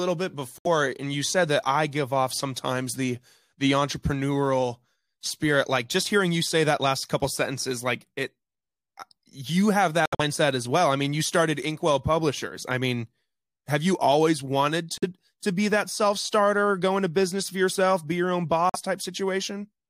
little bit before, and you said that I give off sometimes the the entrepreneurial spirit. Like just hearing you say that last couple sentences, like it, uh, you have that mindset as well. I mean, you started Inkwell Publishers. I mean, have you always wanted to to be that self starter, go into business for yourself, be your own boss type situation?